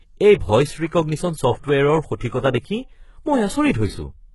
এই voice recognition ছফ্টৱেৰৰ সঠিকতা দেখি মই আচৰিত হৈছোঁ।